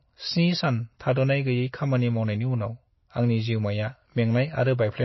7 सान थाद'नाय गैयै खामानि मावनायनि उनाव आंनि जिउमाया मेंनाय आरो